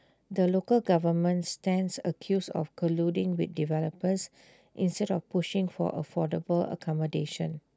the local government stands accused of colluding with developers instead of pushing for affordable accommodation